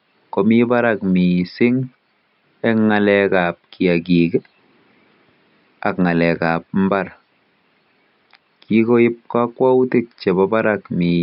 komii barak missing en ngalekab kiagik ii ak ngalekab imbar kikoib kokwotik chebo Barak